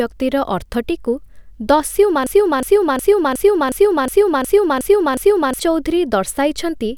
ଅଭିବ୍ୟକ୍ତିର ଅର୍ଥଟିକୁ 'ଦସ୍ୟୁମାନଙ୍କ ରାୟଚୌଧୁରୀ ଦର୍ଶାଇଛନ୍ତି,